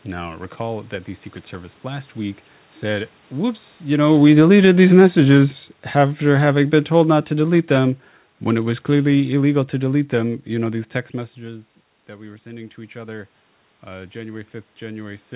Now, recall that the Secret Service last week said, whoops, you know, we deleted these messages after having been told not to delete them when it was clearly illegal to delete them. You know, these text messages that we were sending to each other uh, January 5th, January